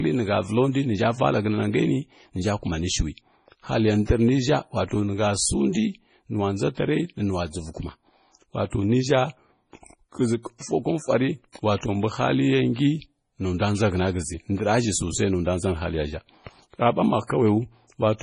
kilə nihə vlakondui ninja vala hənanasuini ninja kumani shui haliya ndr niʒhə wato nihə sundui ninuwa nʒa jare ninuwa shivukuma wato niʒhə ghəzi vukonvari wato mbi haliyensi nindua nʒa ghəna shəʒi ndraʒhə sosai nundua nʒa ni haliya ʒhə həmɓa ma kaulaiu wato